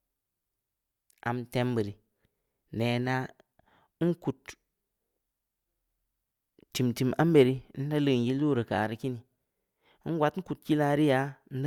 am tem beu rii, nenaah nkud, timtim ambe rii, nda leun yileu wooraa keu aah rii kiini, nwad nkud lii gaa rii yaa, nda